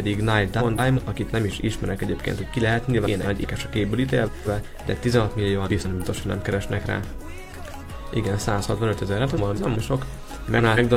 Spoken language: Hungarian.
pedig Night Diamond, akit nem is ismerek egyébként, hogy ki lehet, nyilván egy énekes a képből ítélve, de 16 millióan biztosan nem keresnek rá. Igen, 165 ezer, hát ez nem valami sok. McDonald's,